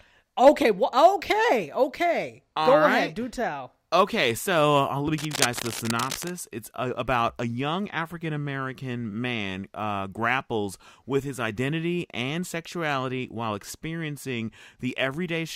Okay. Well, okay. Okay. All Go right. ahead. Do tell. Okay, so uh, let me give you guys the synopsis. It's uh, about a young African American man uh, grapples with his identity and sexuality while experiencing the everyday